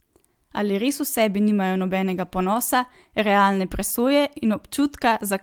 Ali res v sebi nimajo nobenega ponosa, realne presoje in občutka, za